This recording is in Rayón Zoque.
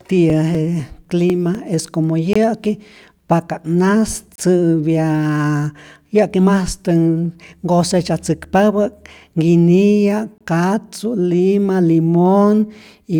tiyä je clima, es como yä'ki paka'k najs, tzä'pya yä'ki mastä ncosetzyätzäkpapä nkiniya, katzu, lima, limonh y